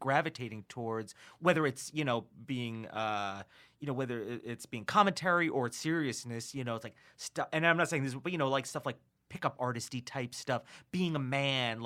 gravitating towards, whether it's you know being, uh, you know whether it's being commentary or it's seriousness. You know, it's like stuff. And I'm not saying this, but you know, like stuff like pickup artisty type stuff, being a man,